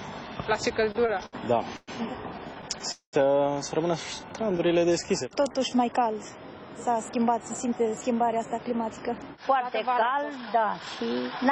Place căldura. Da. Să, să rămână strandurile deschise. Totuși mai cald s-a schimbat, se simte schimbarea asta climatică. Foarte cald, da, și